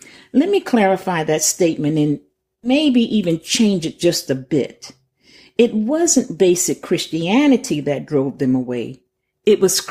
Let me clarify that statement and maybe even change it just a bit. It wasn't basic Christianity that drove them away, it was